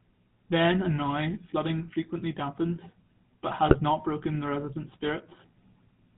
Then and now, flooding frequently dampens, but has not broken the residents' spirits.